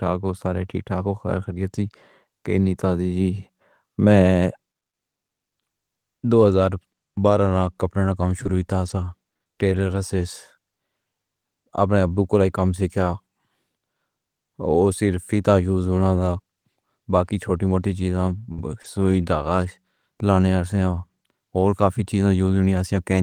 ٹھاک ہو؟ سارے ٹھیک ٹھاک ہو؟ خیر، خدمتی کی نہیں تازی جی؟ میں دو ہزار بارا نا کپڑے شروع کیتے ہن۔ ٹیلر اسیسٹ اپنے ابّو کو لائی، کم سیکھا۔ او صرف انسٹا یوز ہونا ہا۔ باقی چھوٹی موٹی چیز، سوئی داغا لانے سے تے کافی چیزاں یوز نہیں، ایسے